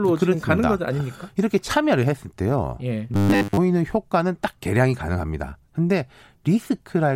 지금 가는 것 아닙니까? 이렇게 참여를 했을 때요. 예. 눈에 보이는 효과는 딱 계량이 가능합니다. 근데 리스크랄까